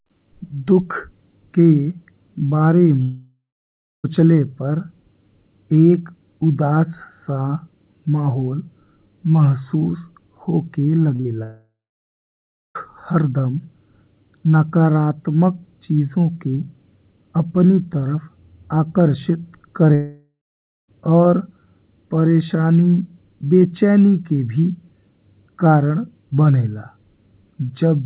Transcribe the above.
दुख के बारे सोचले पर एक उदास सा माहौल महसूस होके लगे ला। हरदम नकारात्मक चीजन के अपनी तरफ आकर्षित करेला और परेशानी, बेचैनी का भी कारण बने ला। जब